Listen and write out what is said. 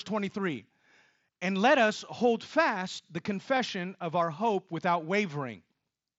23 And let us hold fast the confession of our hope without wavering.